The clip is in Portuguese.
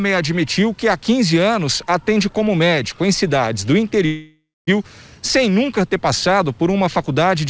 admitiu que há 15 anos atende como médico em cidades do interior Brasil, sem nunca ter passado por uma faculdade de